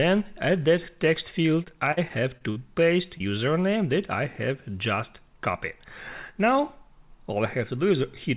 then at that text field I have to paste username that I have just copied. Now all I have to do is hit